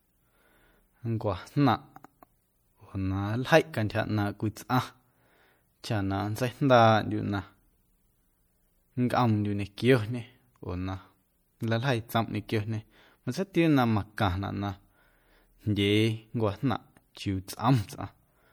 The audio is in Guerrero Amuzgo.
nncwajnaⁿꞌ oo na nljeiꞌ cantyja ꞌnaaⁿꞌ cwii tsꞌaⁿ chaꞌ na nntseijndaaꞌndyuꞌ na nncꞌoomndyuꞌ ñequioñê oo na nleiljeii tsomꞌ ñequioñê matseitiuu na macaⁿnaꞌ na jndyee nncwajnaⁿꞌ chiuu tsꞌom tsꞌaⁿ